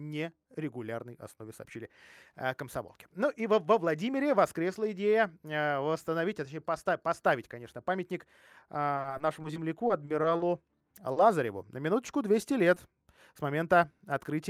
нерегулярной основе, сообщили комсомолки. Ну и во, во Владимире воскресла идея восстановить, а точнее поставить, поставить, конечно, памятник нашему земляку, адмиралу Лазареву. На минуточку 200 лет с момента открытия